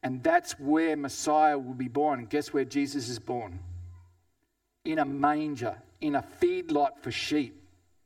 And that's where Messiah will be born. guess where Jesus is born? In a manger, in a feedlot for sheep.